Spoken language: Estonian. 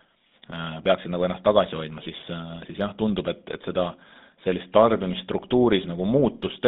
Äh, peaksid nagu ennast tagasi hoidma, siis, äh, siis jah, tundub, et, et seda sellist tarbimisstruktuuris nagu muutust